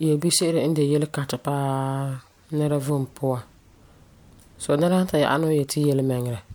yelebise'ere n de yelekãtɛ paa nɛra vom puan. So nɛra san ya'ɛ nuurɛ yeti yelemɛŋɛrɛ,